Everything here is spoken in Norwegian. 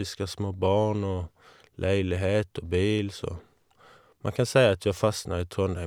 små barn og leilighet og bil, så man kan si at jeg fastnet i Trondheim.